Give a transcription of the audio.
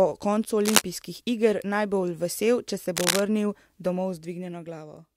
koncu olimpijskih iger najbolj vesel, če se bo vrnil domov z dvignjeno glavo.